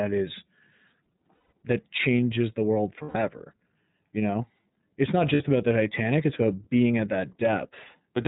that is that changes the world forever you know it's not just about the titanic it's about being at that depth but